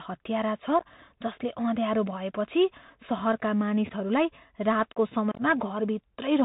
हत्यारा छ जसले अँध्यारो भएपछि सहरका मानिसहरूलाई रातको समयमा घरभित्रै